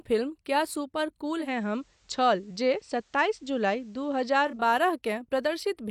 film 'Kya Super Kool Hain Hum' छल जे सत्ताइस जुलाई दू हजार बारहकेँ प्रदर्शित